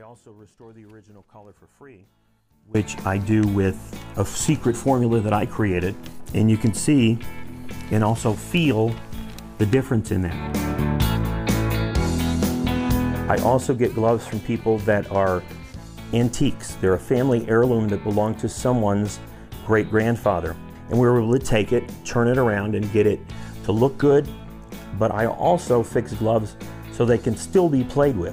which I do with a secret formula that I created, and you can see and also feel the difference in that. I also get gloves from people that are antiques. They're a family heirloom that belonged to someone's great grandfather. And we were able to take it, turn it around, and get it to look good, but I also fix gloves so they can still be played with